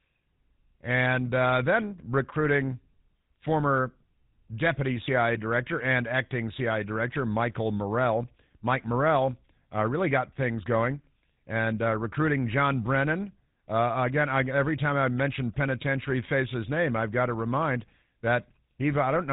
And uh, then recruiting former deputy CIA director and acting CIA director Michael Morell. Mike Morell uh, really got things going and uh, recruiting John Brennan. Uh, again, I, every time I mention penitentiary Face's name, I've got to remind that Eva, I don't